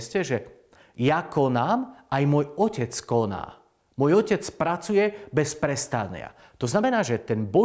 mieste, že ja konám, aj môj otec koná. Môj otec pracuje bez prestania. To znamená, že ten Boží